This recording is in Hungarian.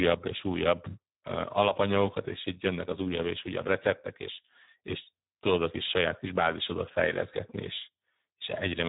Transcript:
újabb és újabb alapanyagokat, és így jönnek az újabb és újabb receptek, és, és tudod a kis saját kis bázisodat fejleszgetni, és, és egyre